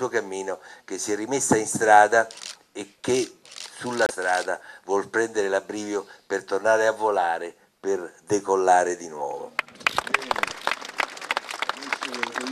suo cammino, che si è rimessa in strada e che sulla strada vuol prendere l'abbrivio per tornare a volare, per decollare di nuovo.